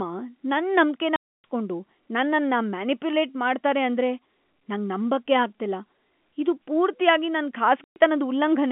ನನ್ ನಂಬ್ಕೆನ ಬಳಸ್ಕೊಂಡು ನನ್ನನ್ನ ಮ್ಯನಿಪುಲೇಟ್‌ ಮಾಡ್ತಾರೆ ಅಂದ್ರೆ ನಂಗ್‌ ನಂಬಕ್ಕೇ ಅಗ್ತಿಲ್ಲ. ಇದು ಪೂರ್ತಿಯಾಗಿ ನನ್ ಖಾಸಗಿತನದ್ ಉಲ್ಲಂಘನೆ.